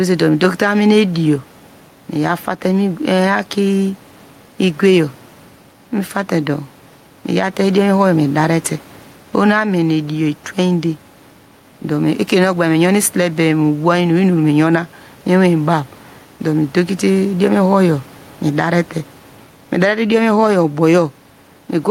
mivresit me yante amin edi miya kpaset te mu ekon aki igwe yor, nutatedo miyate idiom ihoho yor me darete ohonu amin ediyo ituw ende do ekronu abanke miytu isilebem, obuwan ebir, do mi dokite idion midarete idio ihoho yaw ubuyo, mi gowan